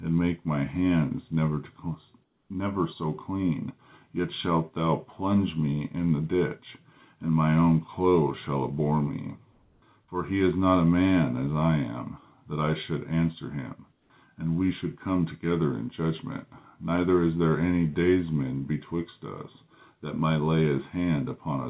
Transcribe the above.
and make my hands never, to, never so clean, yet shalt thou plunge me in the ditch, and my own clothes shall abhor me. For he is not a man as I am, that I should answer him and we should come together in judgment. Neither is there any daysman betwixt us, that might lay his hand upon us